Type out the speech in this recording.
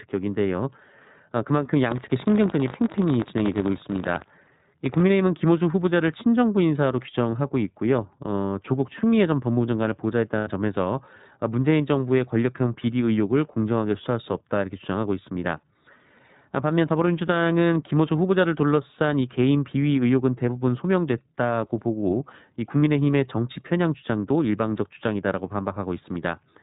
격인데요. 아, 그만큼 양측의 신경전이 팽팽히 진행이 되고 있습니다. 이 국민의힘은 김호수 후보자를 친정부 인사로 규정하고 있고요. 어, 조국 추미애 전 법무부 장관을 보좌했다는 점에서 아, 문재인 정부의 권력형 비리 의혹을 공정하게 수사할 수 없다 이렇게 주장하고 있습니다. 아, 반면 더불어민주당은 김호수 후보자를 둘러싼 이 개인 비위 의혹은 대부분 소명됐다고 보고 이 국민의힘의 정치 편향 주장도 일방적 주장이다라고 반박하고 있습니다.